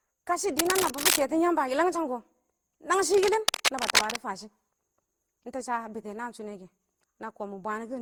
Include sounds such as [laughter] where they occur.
kashɪ dɪ na nabbʊ bɔ keton yamba yɪlangshang kɔ, nangshɪ yɪlɪn naba [unintelligible] fashɪ. ɪng tɛshɔ bɪtɛ naan shʊ kɛ, na kɔmɪn bwaan kɪn